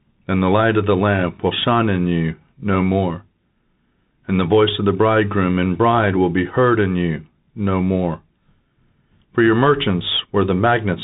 And the light of the lamp will shine in you no more, and the voice of the bridegroom and bride will be heard in you no more. For your merchants were the magnets